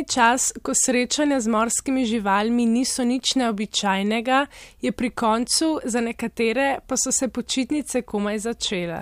čas, ko srečanja z morskimi živalmi niso nič neobičajnega, je pri koncu, za nekatere pa so se počitnice komaj začele.